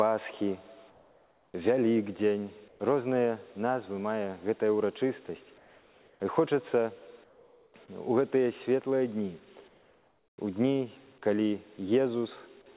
пасхі вялік дзень розныя назвы мае гэтая ўрачыстасць хочацца у гэтыя светлыя дні у дні калі Есус у